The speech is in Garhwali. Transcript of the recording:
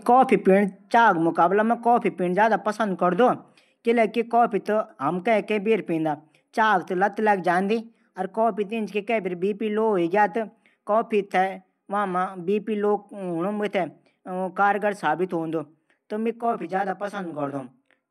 संस्कृति मां विश्व जू प्राचीन संस्कृति मा भारत कू पैली स्थान छाई भारत संसार मा प्रचीन विशाल देश राई। यख तक ऋषि मुनियों न पर्वतों गुफो मा बैठिक ज्ञान प्राप्त कारी। वे